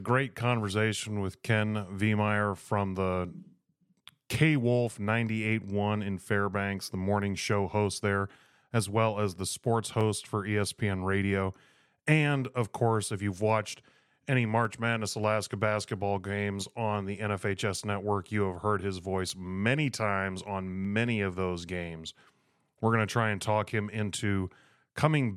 great conversation with Ken Vehmeier from the K Wolf 98.1 in Fairbanks, the morning show host there, as well as the sports host for ESPN Radio. And of course, if you've watched any March Madness Alaska basketball games on the NFHS network, you have heard his voice many times on many of those games. We're going to try and talk him into coming